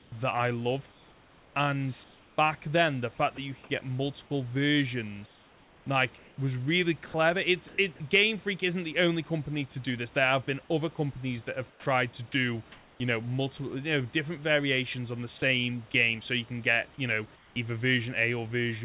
that i loved and back then the fact that you could get multiple versions like was really clever. It's it Game Freak isn't the only company to do this. There have been other companies that have tried to do you know multiple you know different variations on the same game so you can get you know either version A or version